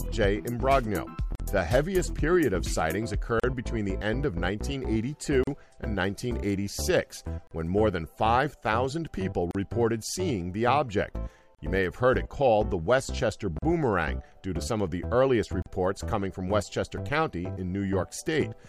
J. Imbrogno. The heaviest period of sightings occurred between the end of 1982 and 1986, when more than 5,000 people reported seeing the object. You may have heard it called the Westchester Boomerang due to some of the earliest reports coming from Westchester County in New York State.